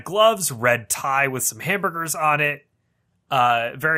gloves, red tie with some hamburgers on it. Uh, very